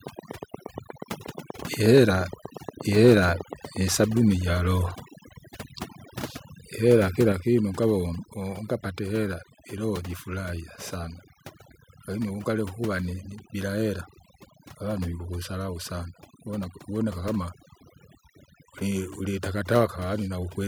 ihera ihera isabuni jaroho, ihera kila kinu ungavo ungapata ihera iroho jifurahiya sana, lakini ungaleka ukuvanini bila hera, avanu wikukusarau sana, uwonaku uvoneka kama ulu- ulitakataka ani naukwereveka.